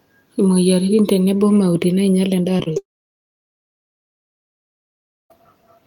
imoyaritin tenebo o mauti nainyal endaa tolchamba,